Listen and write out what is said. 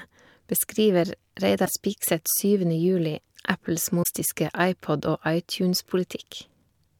beskriver Reidar Spigseth 7. juli Apples monopolistiske iPod- og iTunes-politikk.